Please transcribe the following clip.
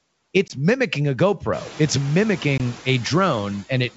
it's mimicking a GoPro. It's mimicking a drone and it